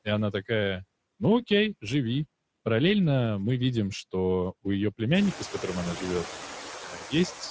И она такая, ну окей, живи. Параллельно мы видим, что у ее племянника, с которым она живет, а, есть